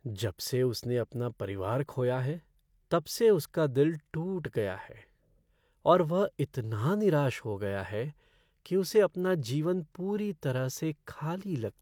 जब से उसने अपना परिवार खोया है तब से उसका दिल टूट गया है और वह इतना निराश हो गया है कि उसे अपना जीवन पूरी तरह से खाली लगता